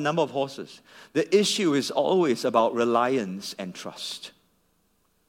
number of horses. The issue is always about reliance and trust.